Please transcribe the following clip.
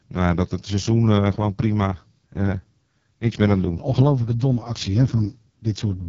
nou, dat het seizoen eh, gewoon prima niks meer aan doen. Ongelooflijke domme actie hè, van dit soort